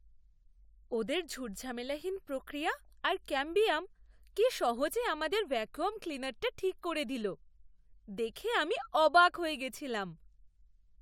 ওদের ঝুট ঝামেলাহীন প্রক্রিয়া আর ক্যাম্বিয়াম কি সহজে আমাদের ভ্যাকুয়াম ক্লিনারটা ঠিক করে দিলো! দেখে আমি অবাক হয়ে গেছিলাম!